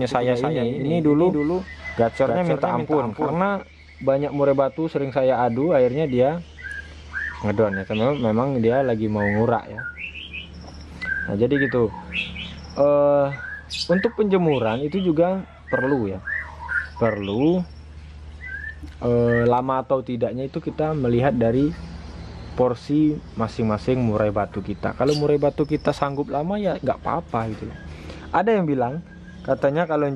punya saya ini ini dulu gacornya minta ampun karena banyak murai batu sering saya adu akhirnya dia ngedon ya memang, memang dia lagi mau ngurak ya Nah, jadi gitu. Uh, untuk penjemuran itu juga perlu ya. Perlu uh, lama atau tidaknya itu kita melihat dari porsi masing-masing murai batu kita. Kalau murai batu kita sanggup lama ya nggak apa-apa gitu. Ada yang bilang katanya kalau yang